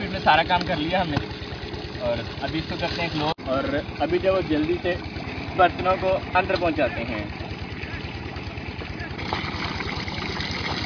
speed में सारा काम कर लिया हमने और अभी इसको करते हैं क्लोज और अभी जब जल्दी से बर्तनों को अंदर पहुंचाते हैं